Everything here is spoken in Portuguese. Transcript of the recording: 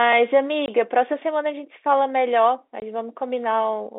Mas, amiga, próxima semana a gente se fala melhor, aí vamos combinar um-